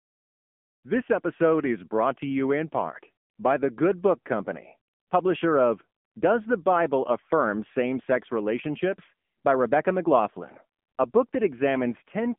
This episode is brought to you in part by the Good Book Company, publisher of Does the Bible Affirm Same Sex Relationships? by Rebecca McLaughlin, a book that examines 10